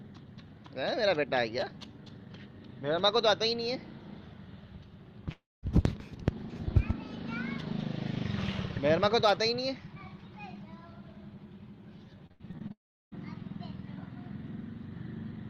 है मेरा बेटा आ गया मेरा माँ को तो आता ही नहीं है मेहरमा को तो आता ही नहीं है